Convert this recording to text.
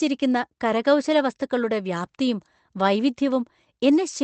കരകൗശല വസ്തുക്കളുടെ വ്യാപ്തിയും, വൈവിധ്യവും എന്നെ